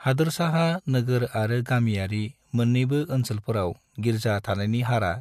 हादोरसाहा नोगोर आरो गामियारि मोन्नैबो ओनसोलफोराव गिर्जा थानायनि हारा